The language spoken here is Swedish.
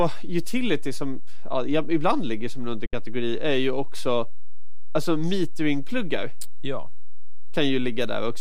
utility som ja, ibland ligger som en underkategori är ju också alltså metering-pluggar. Ja kan ju ligga där också.